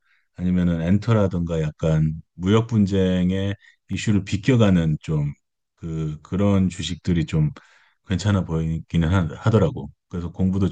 아니면은 엔터라든가 약간 무역 분쟁의 이슈를 비껴가는 좀 그, 그런 주식들이 좀 괜찮아 보이기는 하, 하더라고. 그래서 공부도